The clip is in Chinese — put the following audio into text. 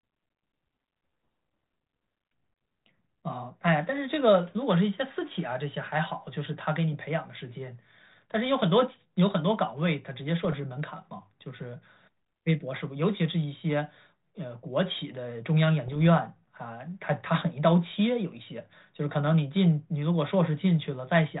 啊，哎但是这个如果是一些私企啊，这些还好，就是他给你培养的时间，但是有很多有很多岗位，他直接设置门槛嘛，就是微博是不，尤其是一些呃国企的中央研究院啊，他他很一刀切，有一些就是可能你进，你如果硕士进去了，再